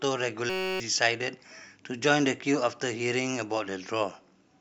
regularly decided to join the queue after hearing about the draw